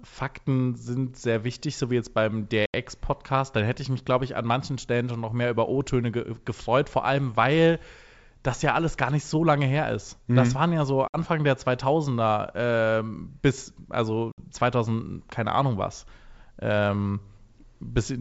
Fakten sind sehr wichtig, so wie jetzt beim DRX-Podcast, dann hätte ich mich, glaube ich, an manchen Stellen schon noch mehr über O-Töne ge gefreut, vor allem weil das ja alles gar nicht so lange her ist. Mhm. Das waren ja so Anfang der 2000er äh, bis, also 2000, keine Ahnung was, ähm, bis in